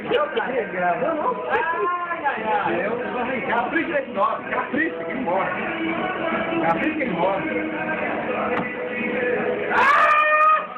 Eu carrei Eu não. Ai, ai, Eu vou arrancar. Capricha Capricha que morre. Capricha que morre.